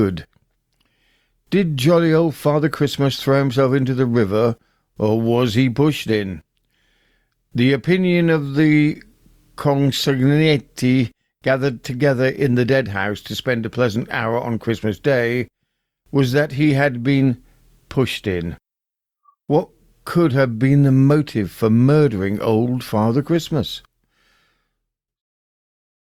good. Did jolly old Father Christmas throw himself into the river, or was he pushed in? The opinion of the consignati gathered together in the dead house to spend a pleasant hour on Christmas Day was that he had been pushed in. What could have been the motive for murdering old Father Christmas? Somebody must